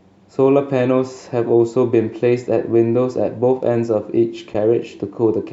solar panels have also been placed at windows at both ends of each carriage to cool the